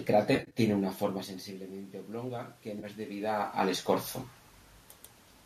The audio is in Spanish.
cráter tiene una forma sensiblemente oblonga que no es debida al escorzo.